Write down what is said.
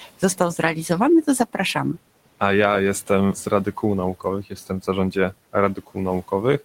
został zrealizowany, to zapraszamy. A ja jestem z Rady Kół Naukowych, jestem w zarządzie Rady Kół Naukowych.